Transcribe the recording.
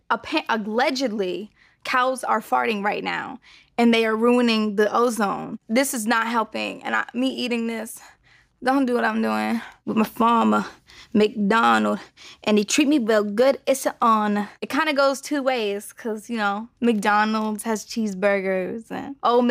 Appa allegedly, cows are farting right now and they are ruining the ozone. This is not helping. And I, me eating this, don't do what I'm doing with my farmer, McDonald, and he treat me well good. It's on. It kind of goes two ways, cause you know McDonald's has cheeseburgers, and old